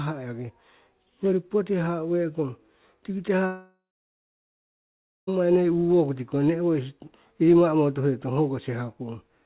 haha'a yaki. Hoyori poti haha'a we'ekong, tikite haha'a nommai noi uhuwoku tikiko ne'ewe'e irima'amo tuhetong, hoko sihakung.